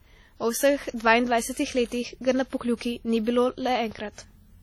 V vseh dvaindvajsetih letih ga na Pokljuki ni bilo le enkrat.